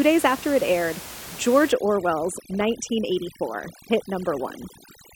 days after it aired, George Orwell's 1984 hit number one.